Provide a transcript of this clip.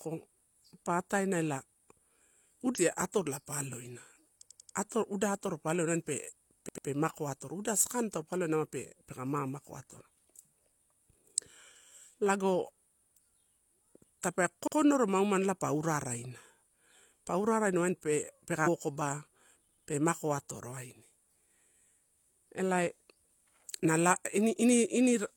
pa ataenala. Uda atorola pa aloina, ato, uda atoro pa aloina pe pe mako atovo, uda sakanina taupe aloina peka mamaku atovo. Lago tape kokonoroma umano pa uraraina, pa uraraina wain pe, peka kokoba pe mako atoro waini, elae na